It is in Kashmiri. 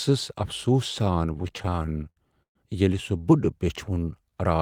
ٲسٕس افسوس سان وُچھان ییٚلہ سُہ بُڈٕ بیچھِ وُن راتھ